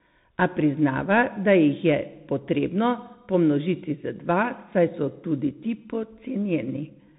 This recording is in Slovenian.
A priznava, da jih je potrebno pomnožiti z dva, saj so tudi ti podcenjeni.